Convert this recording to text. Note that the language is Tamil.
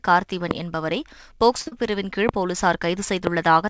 கார்த்திவன் என்பவரை போக்சோ பிரிவின் கீழ் போலீசார் கைது செய்துள்ளதாக